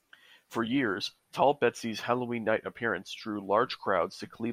For years, Tall Betsy's Halloween night appearance drew large crowds to